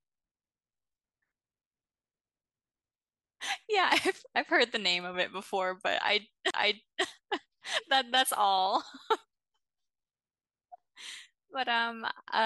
yeah, I've I've heard the name of it before, but I that that's all. But um,